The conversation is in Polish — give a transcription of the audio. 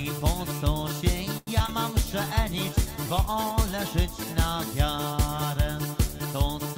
ja mam żenić, wolę żyć na wiarę. To,